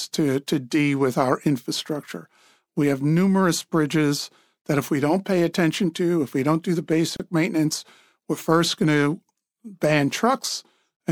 to, to D with our infrastructure. We have numerous bridges that if we don't pay attention to, if we don't do the basic maintenance, we're first going to ban trucks